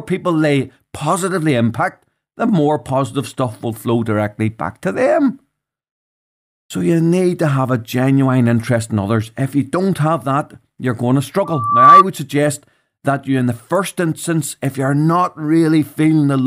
people they positively impact, the more positive stuff will flow directly back to them. So you need to have a genuine interest in others. If you don't have that, you're going to struggle. Now, I would suggest that you, in the first instance, if you're not really feeling the